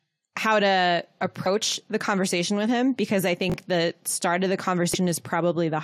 how to approach the conversation with him because I think the start of the conversation is probably the